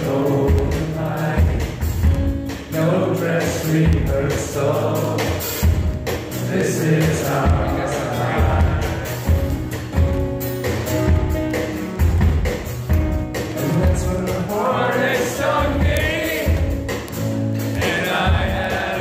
golden light. No dress rehearsal. This is.